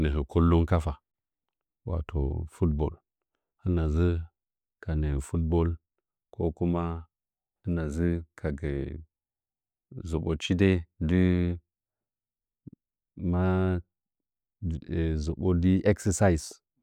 nɚhɚ kollon kafa wato fot ball hɨna dzɨ ka nɚhɚ football hɨna dzɨ ka gɚ zɚbochi dai ndɨ ma zɚbo ndɨ exercise.